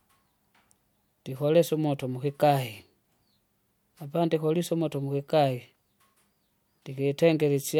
ndikulisya umoto mukikae, apandikulisye umoto mukikae ndikitengere